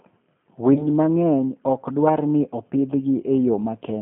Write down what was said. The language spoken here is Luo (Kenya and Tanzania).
Winy mang'eny ok dwar ni opidhgi e yo makende.